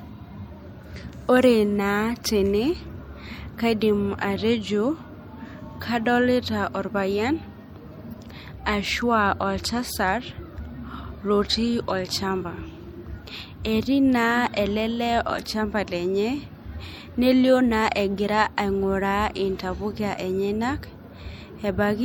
Ore naa tene kaidim atejo kadolita orpayian ashua oltasat lotii olchamba etii naa ele lee olchamba lenye nelio naa egira aing'uraa intapuka enyenak ebaki